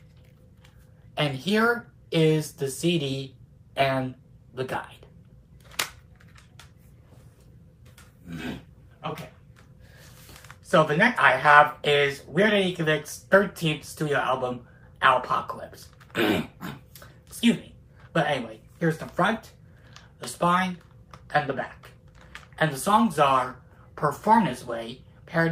And here is the CD and the guide. okay. So the next I have is Weird Al Yankovic's 13th studio album, Alpocalypse. Excuse me. But anyway, here's the front, the spine, and the back. And the songs are Perform This Way, parody